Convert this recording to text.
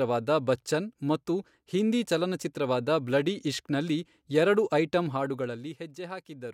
ಬಚ್ಚನ್ ಮತ್ತು ಹಿಂದಿ ಚಲನಚಿತ್ರವಾದ ಬ್ಲಡಿ ಇಷ್ಕ್ನಲ್ಲಿ ಎರಡು ಐಟಂ ಹಾಡುಗಳಲ್ಲಿ ಹೆಜ್ಜೆ ಹಾಕಿದ್ದರು.